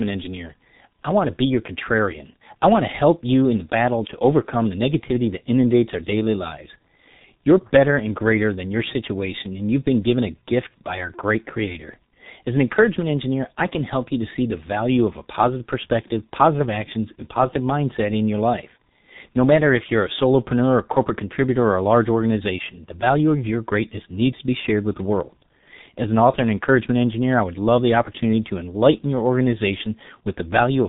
engineer. I want to be your contrarian. I want to help you in the battle to overcome the negativity that inundates our daily lives. You're better and greater than your situation, and you've been given a gift by our great Creator. As an encouragement engineer, I can help you to see the value of a positive perspective, positive actions, and positive mindset in your life. No matter if you're a solopreneur, a corporate contributor, or a large organization, the value of your greatness needs to be shared with the world. As an author and encouragement engineer, I would love the opportunity to enlighten your organization with the value